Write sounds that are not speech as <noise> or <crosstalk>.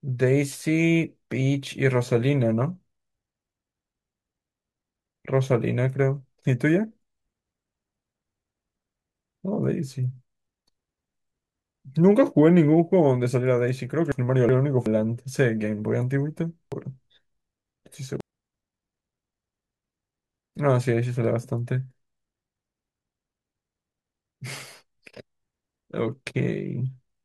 Daisy, Peach y Rosalina, ¿no? Rosalina, creo. ¿Y tuya? No, Daisy. Nunca jugué ningún juego donde saliera Daisy. Creo que el único fue el Mario Land. Ese de Game Boy antiguito. Sí, seguro. No, sí, Daisy sale bastante. <laughs> Ok.